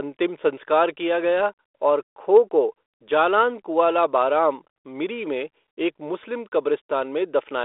अंतिम संस्कार किया गया, और खो को जालान कुआला बाराम, मिरी में एक मुस्लिम कब्रिस्तान में दफनाया